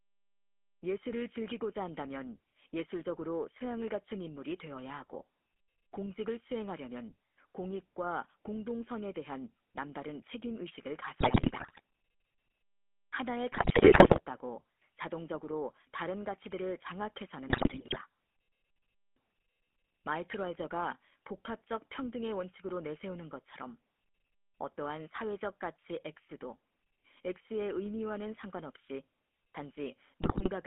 예술을 즐기고자 한다면 예술적으로 소양을 갖춘 인물이 되어야 하고 공직을 수행하려면 공익과 공동선에 대한 남다른 책임의식을 가져야 한다. 하나의 가치를 가졌다고 자동적으로 다른 가치들을 장악해서는 안 된다. 마이클 왈저가 복합적 평등의 원칙으로 내세우는 것처럼 어떠한 사회적 가치 X도 X의 의미와는 상관없이 단지 누군가가